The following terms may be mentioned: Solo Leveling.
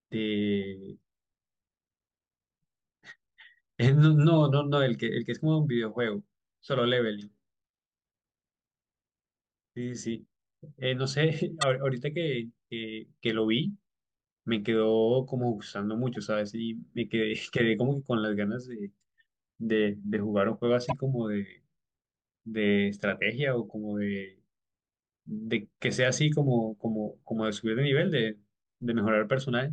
de... eh, no, no, no, no, el que, el que es como un videojuego, Solo Leveling. Sí, sí. sí. Eh, no sé, ahor- ahorita que, que, que lo vi, me quedó como gustando mucho, ¿sabes? Y me quedé, quedé como que con las ganas de, de, de jugar un juego así como de, de estrategia o como de que sea así como, como, como de subir de nivel, de, de mejorar personajes.